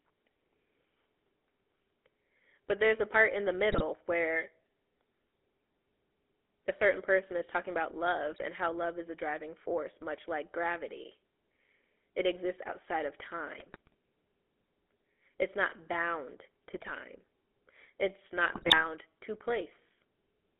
But there's a part in the middle where a certain person is talking about love and how love is a driving force, much like gravity. It exists outside of time. It's not bound to time, it's not bound to place.